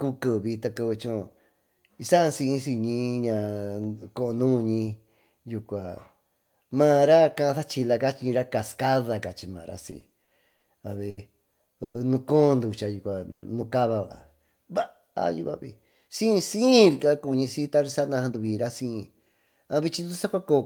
kevi takeve choo ysaa siysi ñiña koo nuñi yucua mara kaa sachila cachira cascada kachi maara si avi ma nu koo ducha yucuavi si siyca cuñi sy tary sa saa duvira syi aa vichi saa cua coo